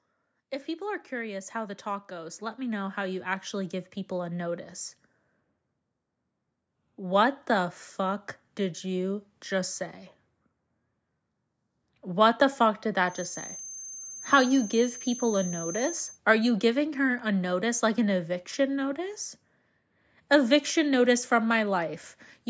If people are curious how the talk goes, let me know how you actually give people a notice. What the fuck did you just say? What the fuck did that just say? How you give people a notice? Are you giving her a notice like an eviction notice? eviction notice from my life.